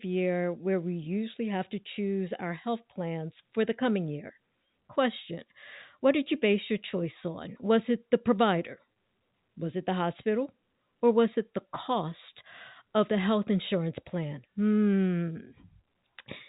year where we usually have to choose our health plans for the coming year. Question What did you base your choice on? Was it the provider? Was it the hospital? Or was it the cost of the health insurance plan? Hmm.